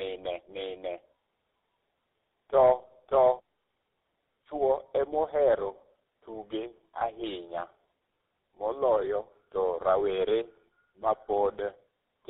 mine. To chuo emohero tuge ahinya. Moloyo to rawere ma pod